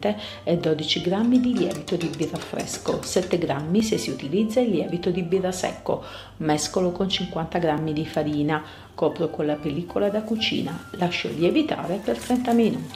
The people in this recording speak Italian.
e 12 g di lievito di birra fresco, 7 g se si utilizza il lievito di birra secco. Mescolo con 50 g di farina, copro con la pellicola da cucina, lascio lievitare per 30 minuti.